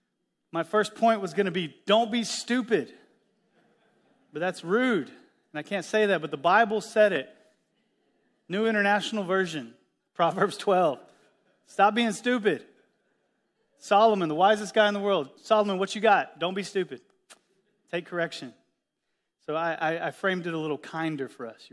My first point was going to be don't be stupid, but that's rude. And I can't say that, but the Bible said it. New International Version, Proverbs 12. Stop being stupid. Solomon, the wisest guy in the world. Solomon, what you got? Don't be stupid. Take correction. So I, I, I, framed it a little kinder for us.